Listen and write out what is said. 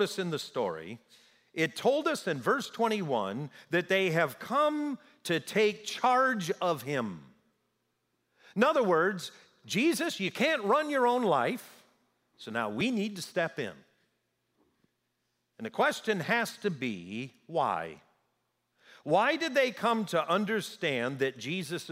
in the story, it told us in verse 21 that they have come to take charge of him. In other words, Jesus, you can't run your own life, so now we need to step in. And the question has to be why? Why did they come to understand that Jesus